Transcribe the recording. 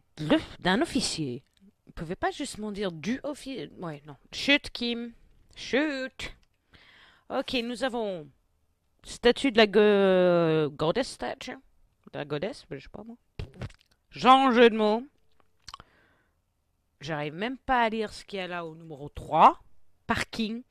d'un officier. Vous pouvez pas justement dire du officier. Ouais, non. Chut, Kim. Chut. Ok, nous avons statue de la goddess statue. La goddess, je sais pas moi. Genre jeu de mots. J'arrive même pas à lire ce qu'il y a là au numéro 3. Parking.